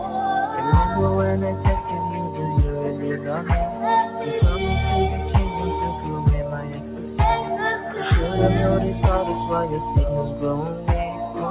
signals growing